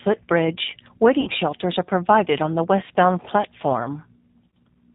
footbridge, waiting shelters are provided on the westbound platform.